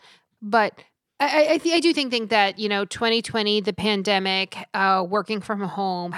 But I, I, th- I do think, think that, you know, 2020, the pandemic, uh, working from home